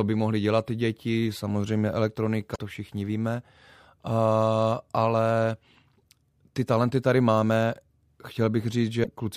by mohli dělat ty děti, samozřejmě elektronika, to všichni víme, eh, ale ty talenty tady máme, chtěl bych říct, že kluci